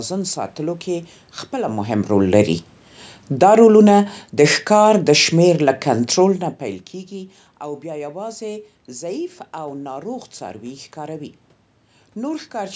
توازن ساتلو کې خپله مهم رول لري. دا رولونه د ښکار د شمېر له کنټرول نه پیل کېږي او بیا یوازې ضعیف او ناروغ څاروي ښکاروي. نور ښکارچیان